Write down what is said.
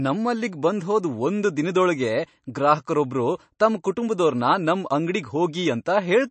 ನಮ್ಮಲ್ಲಿಗ್ ಬಂದ್ಹೋದ್ ಒಂದ್ ದಿನದೊಳ್ಗೇ ಗ್ರಾಹಕ್ರೊಬ್ರು ತಮ್ ಕುಟುಂಬ್ದೋರ್ನ ನಮ್ ಅಂಗ್ಡಿಗ್ ಹೋಗಿ ಅಂತ